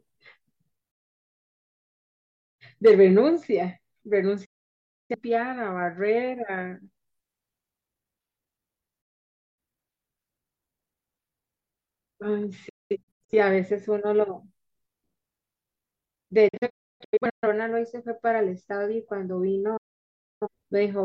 de renuncia, renuncia limpiar, a barrer, a... Ay, sí, sí, a veces uno lo... De hecho que hoy, bueno, Rona lo se fue para el estadio y cuando vino... Me dijo,